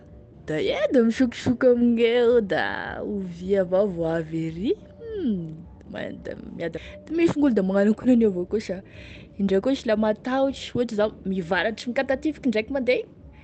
da eo da misokisoky amigneo, da ovia avao vo avy ery, hum da miadam-pandeha misy gn'olo da magnano akonan'io avao koa sa, indreo koa sa la matahotry ohatry zao mivaratry mikatatifiky indraiky mandeha igny,